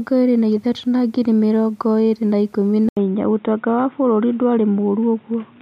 ĩĩrĩ na ithathatũ na ngiri mĩrongo ĩĩrĩ na ikũmi na inya, ũtonga wa bũrũri ndwarĩ mũũru ũguo.